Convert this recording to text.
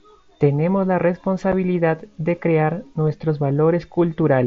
tenemos la responsabilidad de crear nuestros valores culturales